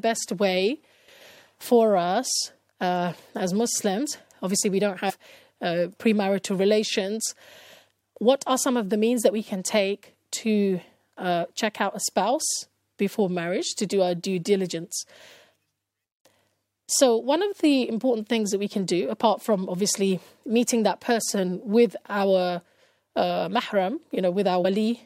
best way for us uh, as Muslims? Obviously, we don't have uh, premarital relations. What are some of the means that we can take to uh, check out a spouse before marriage to do our due diligence. So, one of the important things that we can do, apart from obviously meeting that person with our uh, mahram, you know, with our wali,